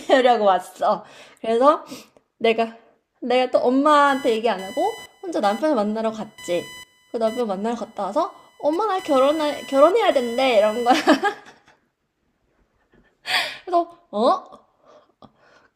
지으려고 왔어. 그래서, 내가 내가 또 엄마한테 얘기 안 하고 혼자 남편을 만나러 갔지. 그 남편 만나러 갔다 와서 엄마 나 결혼할 결혼해야 된대 이런 거야. 그래서 어?